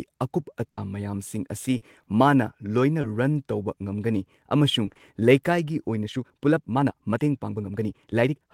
ꯑꯀꯨꯞ ꯑꯇꯥ ꯃꯌꯥꯝꯁꯤꯡ ꯑꯁꯤ ꯃꯥꯅ ꯂꯣꯏꯅ ꯔꯟ ꯇꯧꯕ ꯉꯝꯒꯅꯤ꯫ ꯑꯃꯁꯨꯡ ꯂꯩꯀꯥꯏꯒꯤ ꯑꯣꯢꯅꯁꯨ ꯄꯨꯜꯂꯞ ꯃꯥꯅ ꯃꯇꯦꯡ ꯄꯥꯡꯕ ꯉꯝꯒꯅꯤ ꯂꯥꯏꯔꯤꯛ